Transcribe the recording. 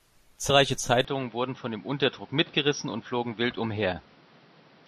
Zahlreiche Zeitungen wurden von dem Unterdruck mitgerissen und flogen wild umher.